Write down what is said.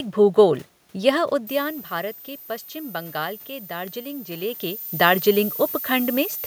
भूगोलः यह उद्यान भारत के पश्चिम बंगाल के दार्जिलिंग जिले के दार्जिलिंग उपखंड में स्थित